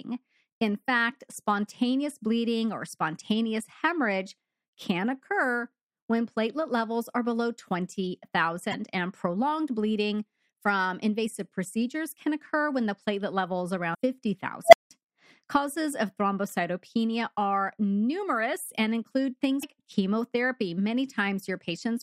In fact, spontaneous bleeding or spontaneous hemorrhage can occur when platelet levels are below 20,000, and prolonged bleeding from invasive procedures can occur when the platelet level is around 50,000. Causes of thrombocytopenia are numerous and include things like chemotherapy. Many times, your patients